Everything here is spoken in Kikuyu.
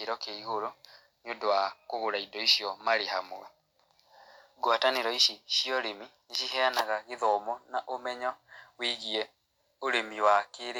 kĩa igũrũ, nĩ ũndũ wa kũgũra indo icio marĩ hamwe, ngwatanĩro ici cia ũrĩmi, nĩ ciheanaga gĩthomo na ũmenyo wĩgiĩ ũrĩmi wa kĩrĩu,